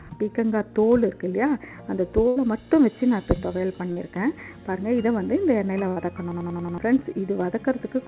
பீக்கங்காய் தோல் இருக்கு இல்லையா அந்த தோலை மட்டும் வச்சு நான் இப்போ துவையல் பண்ணியிருக்கேன் பாருங்கள் இதை வந்து இந்த எண்ணெயில் வதக்கணும் ஃப்ரெண்ட்ஸ் இது வதக்கிறதுக்கு